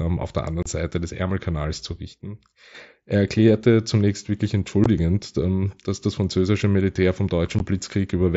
ähm, auf der anderen Seite des Ärmelkanals zu richten. Er erklärte zunächst wirklich entschuldigend, ähm, dass das französische Militär vom deutschen Blitzkrieg